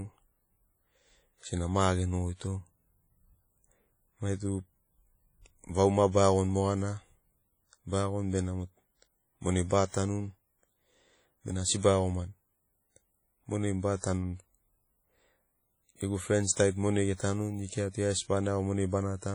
sena ma agenogoito maitu vau ma ba iagoni mogana ba iagoni bena monai ba tanuni bena asi ba iagomani monai mogo ba tanuni. Gegu frens tari tu monai ge tanuni ge kirato gia gesi bana iago monai bana tanu